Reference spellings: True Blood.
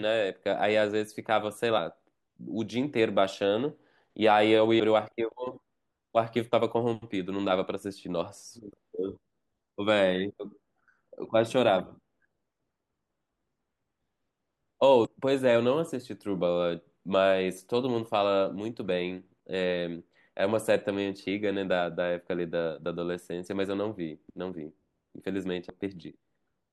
na época, aí às vezes ficava, sei lá, o dia inteiro baixando, e aí eu ia abrir o arquivo, o arquivo tava corrompido, não dava pra assistir. Nossa, velho, eu quase chorava. Oh, pois é, eu não assisti True Blood, mas todo mundo fala muito bem. É, é uma série também antiga, né, da, da época ali da, da adolescência, mas eu não vi, não vi. Infelizmente, perdi.